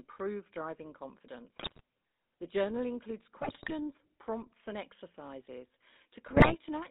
improve driving confidence. The journal includes questions, prompts, and exercises to create an